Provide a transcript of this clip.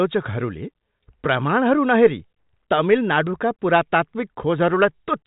आलोचकहरूले प्रमाणहरू नहेरी तमिलनाडूका पुरातात्विक खोजहरूलाई तुच्छ